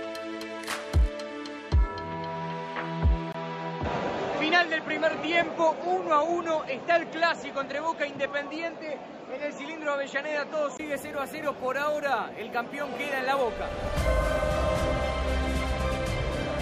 Final del primer tiempo, uno a uno, está el clásico entre Boca e Independiente. En el cilindro Avellaneda todo sigue 0 a 0 por ahora, el campeón queda en la Boca.